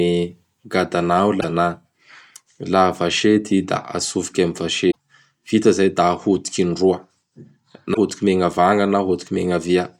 ny gadana ao gadana. Laha vasety i da atsofiky amin'y vasety Vita zay da ahodiky indroa; ahodiky megnavagna na ahodiky megnavia,